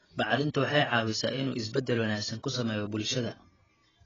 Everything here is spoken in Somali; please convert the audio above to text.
Bacrintu waxa ay caawisaa in uu isbedel wanaagsan ku sameeyo bulshada.